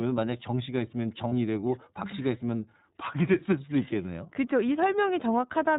만약 정 씨가 있으면 정이 되고 박 씨가 있으면 박이 됐을 수도 있겠네요. 그렇죠. 이 설명이 정확하다면